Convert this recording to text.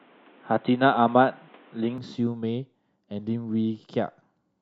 Hartinah Ahmad Ling Siew May and Lim Wee Kiak